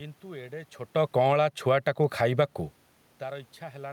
କିନ୍ତୁ ଏଡ଼େ ଛୋଟ କଅଁଳା ଛୁଆଟାକୁ ଖାଇବାକୁ, ତା'ର ଇଚ୍ଛା ହେଲା